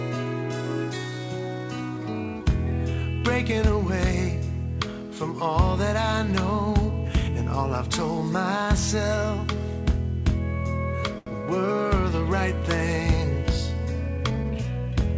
all that I know and all I've told myself were the right things.